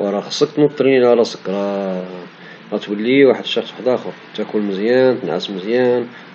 ورا خصك تنوض تريني على راسك، راه غتولي واحد الشخص واحد آخر. تاكل مزيان، تنعس مزيان،